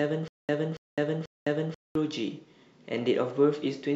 seven Zero G and Date of birth IS twenty